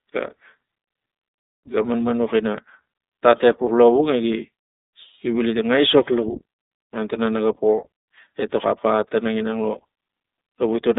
ga- ga manmanux ina tat epux lovung egi vili tang aisok lovung malan tana naga po etok apaga tana lo vituana